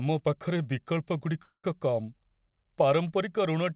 ଆମ ପାଖରେ ବିକଳ୍ପଗୁଡ଼ିକ କମ୍! ପାରମ୍ପରିକ ଋଣଟିଏ